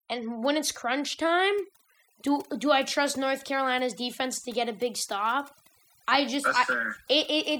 And when it's crunch time, do do I trust North Carolina's defense to get a big stop? I just I, it, it